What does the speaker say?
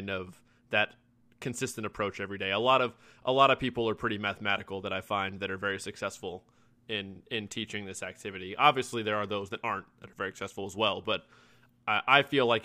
of that consistent approach every day. A lot of a lot of people are pretty mathematical that I find that are very successful in in teaching this activity. Obviously, there are those that aren't that are very successful as well, but I, I feel like